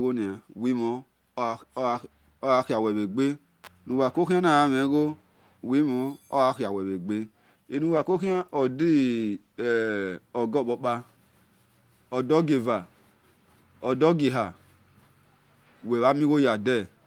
mhon uwi mhon ogha khia-uwe-bhe gbe enuwa kohia dogor